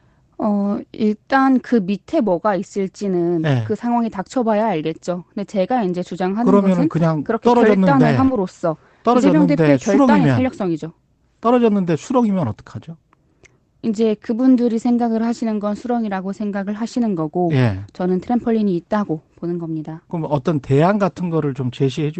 어, 일단 그 밑에 뭐가 있을지는 네. 그 상황이 닥쳐봐야 알겠죠. 근데 제가 이제 주장하는 것은 그냥 그렇게 떨어졌는데, 결단을 함으로써 떨어졌는데 이재명 대표의 결단이 탄력성이죠. 떨어졌는데 수렁이면 어떡하죠? 이제 그분들이 생각을 하시는 건 수렁이라고 생각을 하시는 거고 예. 저는 트램펄린이 있다고 보는 겁니다. 그럼 어떤 대안 같은 거를 좀 제시해